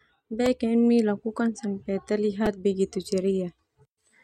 Bek yang emi lakukan sampai terlihat begitu ceria.